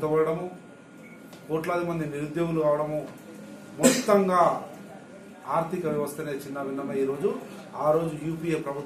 మూతపడము కోట్లాది మంది నిరుద్యోగులు కావడము మొత్తంగా ఆర్థిక వ్యవస్థనే చిన్న భిన్నమై ఈరోజు ఆ రోజు యూపీఏ ప్రభుత్వం